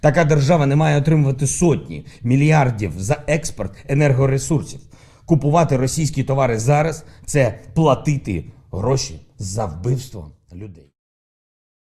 Така держава не має отримувати сотні мільярдів за експорт енергоресурсів. Купувати російські товари зараз це платити гроші за вбивство людей.